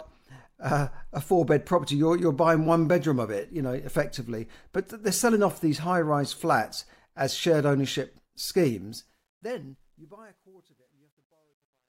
uh, a four bed property, you're, you're buying one bedroom of it, you know, effectively. But they're selling off these high rise flats as shared ownership schemes then you buy a quarter of it and you have to borrow to buy